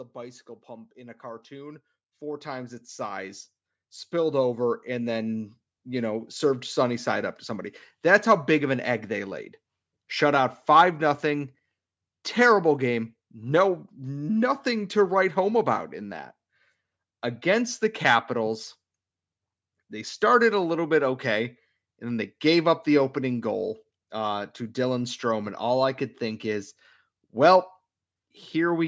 a bicycle pump in a cartoon, four times its size, spilled over, and then, you know, served sunny side up to somebody. That's how big of an egg they laid. Shut out 5 nothing. Terrible game no nothing to write home about in that. Against the Capitals, they started a little bit okay, and then they gave up the opening goal uh, to Dylan Strome, and all I could think is, well, here we